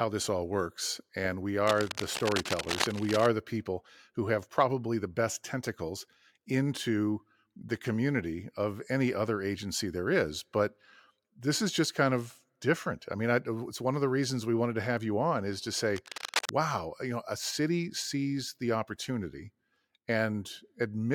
how this all works, and we are the storytellers, and we are the people who have probably the best tentacles into the community of any other agency there is. But this is just kind of different. I mean, I, it's one of the reasons we wanted to have you on is to say, wow, you know, a city sees the opportunity and admits